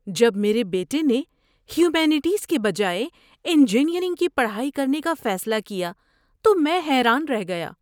جب میرے بیٹے نے ہیومینٹیز کے بجائے انجینئرنگ کی پڑھائی کرنے کا فیصلہ کیا تو میں حیران رہ گیا۔